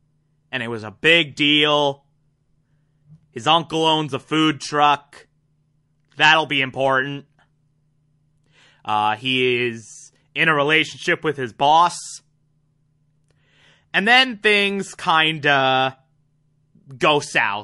and it was a big deal. His uncle owns a food truck. That'll be important. Uh, he is in a relationship with his boss and then things kinda go south